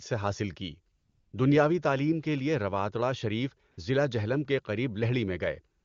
سے حاصل کی۔ دنیاوی تعلیم کے لیے رواتڑہ شریف ضلع جہلم کے قریب لہڑی میں گئے۔